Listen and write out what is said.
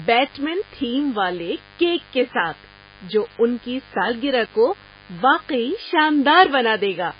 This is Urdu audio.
بیٹ مین تھیم والے کیک کے ساتھ جو ان کی سالگرہ کو واقعی شاندار بنا دے گا!